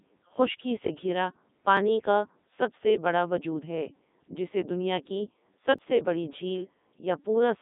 خشکی سے گھرا پانی کا سب سے بڑا وجود ہے جسے دنیا کی سب سے بڑی جھیل یا پورا